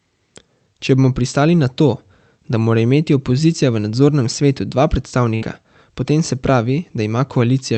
Če bomo pristali na to, da mora imeti opozicija v nadzornem svetu dva predstavnika, potem se pravi, da ima koalicija